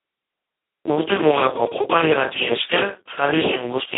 Urtemugako opari bati esker jarri zen guztia